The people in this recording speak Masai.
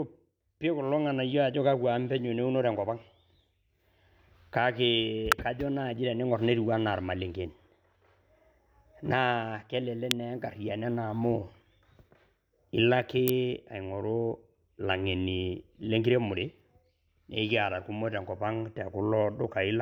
pii kulo ng`anayio ajo kakwa amu penyo neuno tenkop ang, kake kajo naaji tenaing`or netiu enaa ilmalenken. Naa kelekek naa enkariyiano ena amu ilo ake aing`oru ilang`eni le nkiremore naa ekiata ilkumok tenkop ang te kulo dukai